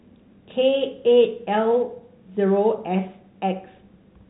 K eight L zero S X